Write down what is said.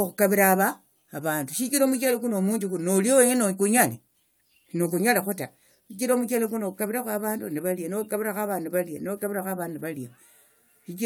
okhukavira ava avandu shichira omuchele kuno omunji kuno nolie wenyene nokunyale shino kunyalekhu shichira omuchele kuno okavirekho avandu nivalia nokavirakho avandu nivalia shichira